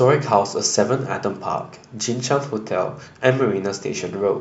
Historic House of Seven Adam Park Jinshan Hotel and Marina Station Road